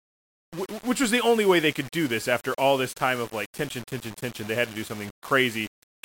which was the only way they could do this after all this time of like tension, tension, tension. They had to do something crazy,